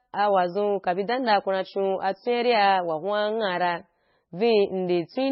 auwu zu ka bi dan da ku na chon atwen’a ri wa hu ra ngha ra, vin, nde twen